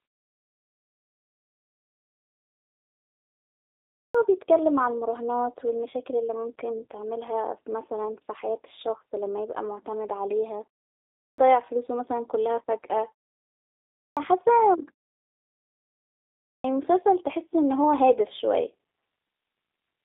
هو بيتكلم عن المراهنات والمشاكل اللي ممكن تعملها في مثلا في حياة الشخص لما يبقى معتمد عليها تضيع فلوسه مثلا كلها فجأة حاسه يعني مسلسل تحس ان هو هادف شوية